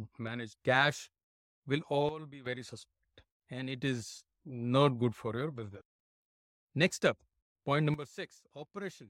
manage cash will all be very suspect. And it is not good for your business. Next up, point number six, operations.